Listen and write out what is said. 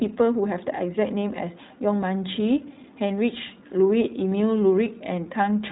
people who have the exact name as Yong Mun Chee Heinrich Ludwig Emil Luering and Tung